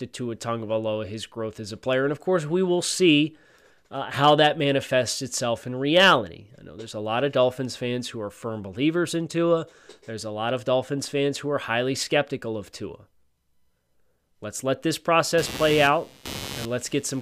to Tua Tagovailoa, his growth as a player. And of course, we will see uh, how that manifests itself in reality. I know there's a lot of Dolphins fans who are firm believers in Tua. There's a lot of Dolphins fans who are highly skeptical of Tua. Let's let this process play out and let's get some